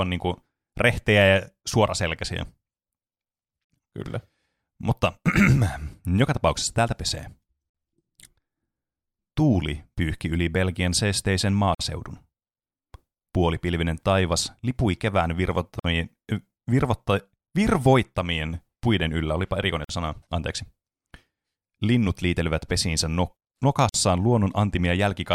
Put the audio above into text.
niinku rehtejä ja suoraselkäisiä. Kyllä. Mutta joka tapauksessa täältä pesee. Tuuli pyyhki yli Belgian seesteisen maaseudun. Puolipilvinen taivas lipui kevään virvottamien, virvotta, virvoittamien puiden yllä, olipa erikoinen sana, anteeksi. Linnut liitelivät pesiinsä no, nokassaan luonnon antimia